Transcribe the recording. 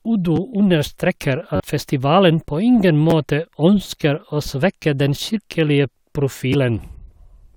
Uddu understreker at festivalen på ingen måte ønsker å svekke den kirkelige profilen.